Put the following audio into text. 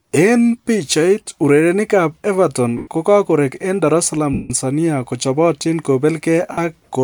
En pichait: Urerenikab Everton kogakorek en Dar es Salaam Tanzania kochobotin kobel gee ak